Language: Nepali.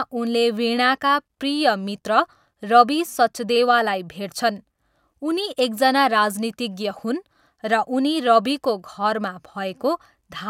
उनले वीणाका प्रिय मित्र रबी सचदेवालाई भेट्छन्, उनी एकजना राजनीतिज्ञ हुन् र उनी रबीको घरमा भएको